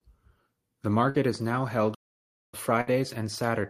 The market is now held Fridays and Saturdays